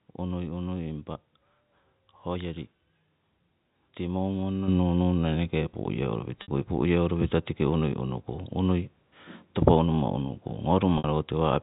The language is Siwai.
Unui unui impa hoyori tii momonno nununno eneke pu'yeurupitikui pu'yeurupito tiki unui unukung, unui topo unui unukung. Ho rumaru tiwa'